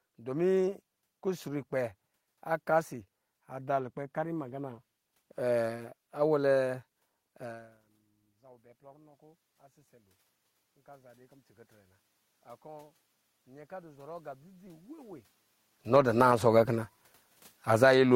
Domi kusrukpɛ akasi ada lukpɛ kari magana awel zovi nkɔ aza kɔ ntsikitrɛ na akɔ nyɛn kɔ adɔ zɔrɔ aga dzi dzi weewe, nɔ dɔ nansɔ gakina aza nyɛlo dɔ kpɛ